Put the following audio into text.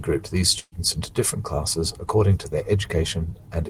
grouped these students into different classes according to their education and